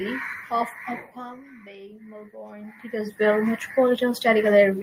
of the Palm Bay-Melbourne-Titusville Metropolitan Statistical Area.